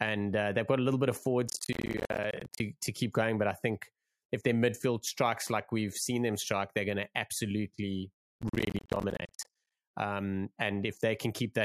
and uh, they've got a little bit of forwards to uh, to to keep going. But I think if their midfield strikes like we've seen them strike, they're going to absolutely really dominate. Um, and if they can keep that